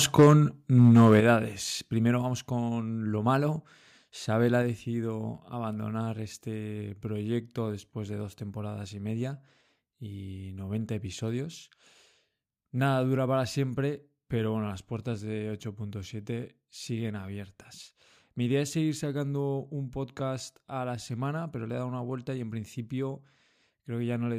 con novedades. Primero vamos con lo malo. Sabel ha decidido abandonar este proyecto después de dos temporadas y media y 90 episodios. Nada dura para siempre, pero bueno, las puertas de 8.7 siguen abiertas. Mi idea es seguir sacando un podcast a la semana, pero le he dado una vuelta y en principio Creo que ya no le